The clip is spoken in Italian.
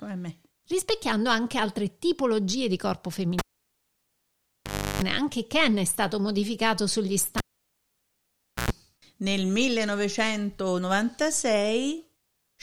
Come me rispecchiando anche altre tipologie di corpo femminile. anche Ken è stato modificato sugli standard Nel 1996